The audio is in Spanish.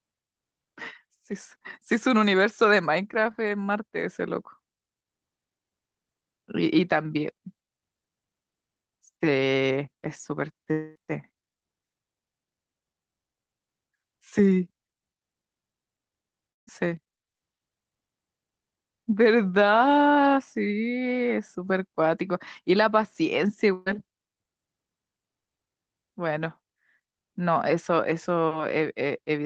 Sí, es sí es un universo de Minecraft en Marte, ese loco. Y, y también, sí, es súper triste. Sí, sí. ¿Verdad? Sí, es súper cuático. Y la paciencia igual. Bueno, no, eso, eso e- e-